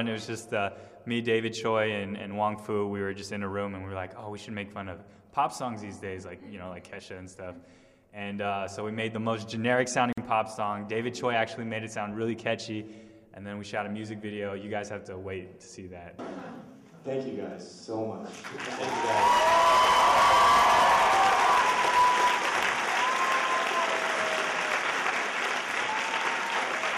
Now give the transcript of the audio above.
It was just uh, me, David Choi, and, and Wong Fu. We were just in a room and we were like, oh, we should make fun of pop songs these days, like, you know, like Kesha and stuff. And uh, so we made the most generic sounding pop song. David Choi actually made it sound really catchy. And then we shot a music video. You guys have to wait to see that. Thank you guys so much. Thank you guys.